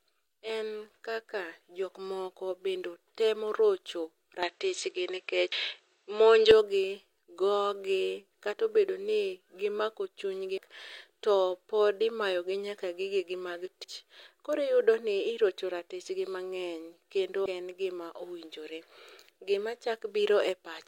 en kaka jok moko bende temo rocho ratich gi nikech monjo gi, go gi katobedo ni gimako chuny gi to pod imayo gi nyaka gige gi mag tich. Koro iyudo ni irocho ratich gi mang'eny kendo oken gima owinjore. Gima chak biro e pacha